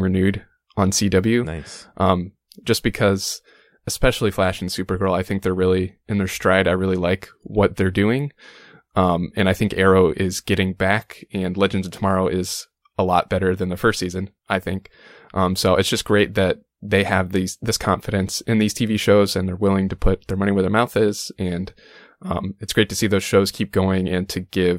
renewed on CW. Nice. Um, just because, especially Flash and Supergirl, I think they're really in their stride. I really like what they're doing. Um, and I think Arrow is getting back, and Legends of Tomorrow is a lot better than the first season, I think. Um, so it's just great that they have these this confidence in these TV shows, and they're willing to put their money where their mouth is. And um, it's great to see those shows keep going, and to give